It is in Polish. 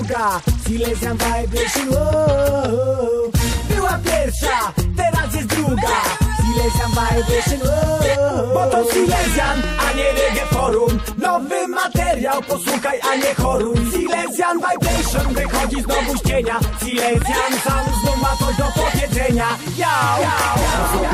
druga Chile sam Vibration, oh. vibration oh. Bo to Silesian, a nie Reggae Forum Nowy materiał, posłuchaj, a nie choruj Silesian Vibration wychodzi znowu z cienia Silesian sam znów ma coś do powiedzenia Ja, jał,